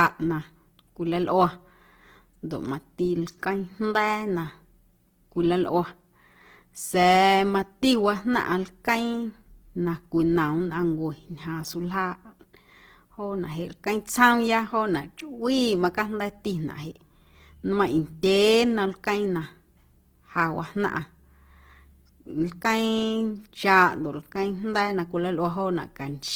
na cwilalꞌua ndoꞌ mati lqueeⁿjnda̱a̱ na cwilalꞌua sa̱a̱ mati wajnaⁿꞌaⁿ lqueeⁿ na cwinom nnꞌaⁿncue ñjaaⁿ suljaaꞌ joonaꞌ jeꞌ lqueeⁿ tsjoomya chjoowiꞌ macajnda̱a̱tinaꞌ jeꞌ nmeiⁿꞌ ndyee nnom lqueeⁿ na ja wajnaⁿꞌa lqueeⁿnchaaꞌ ndoꞌ lqueeⁿjnda̱a̱ na cwilalꞌua joonaꞌ